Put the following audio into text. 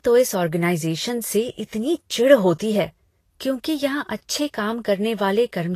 तो इस ऑर्गेनाइज़ेशन से इतनी चिढ़ होती है, क्योंकि यहां अच्छे काम करने वाले